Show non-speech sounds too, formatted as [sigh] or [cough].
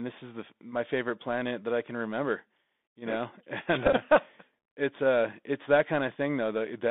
this is the, my favorite planet that I can remember, you know? [laughs] and, uh, it's a it's that kind of thing though the the